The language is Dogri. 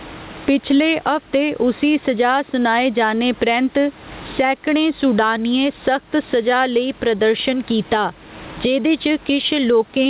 पिछले हफ्ते उसी सजा सुनाए जाने परैंत्त, सैकड़ें सूडानियें सख्त सजा लेई प्रदर्शन कीता, जेह्दे च किश लोकें